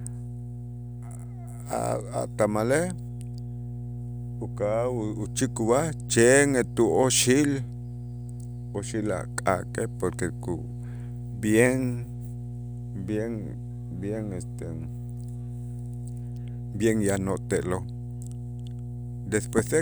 a'-a' tamalej uka'aj u- uchik ub'aj chen etu oxil, oxil a' k'aak'ej porque ku bien bien bien este bien yanoo' te'lo', despues